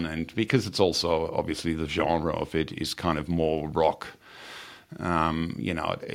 and because it's also obviously the genre of it is kind of more rock. Um, you know,